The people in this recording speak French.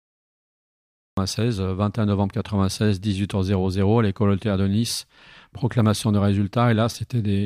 1996, 21 euh, novembre 96, 18h00 à l'école Altea de Nice. Proclamation de résultats. Et là, c'était des,